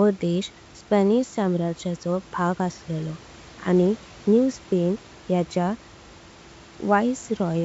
देश स्पॅनिश साम्राज्याचो भाग। असलो लो आणि न्यू स्पेन याच्या वाइसरॉयल्टी